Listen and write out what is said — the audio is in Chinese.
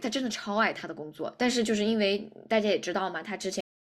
他真的超爱他的工作，但是就是因为大家也知道嘛，他之前